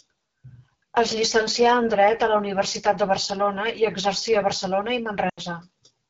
Es llicencià en dret a la Universitat de Barcelona i exercí a Barcelona i Manresa.